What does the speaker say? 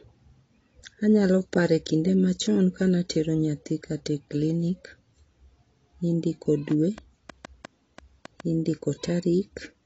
anyalo pare kinde machon kanatero nyathi kata e clinic . Nindiko dwe, nindiko tarik,